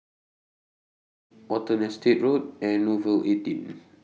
Wan Shih Road Watten Estate Road and Nouvel eighteen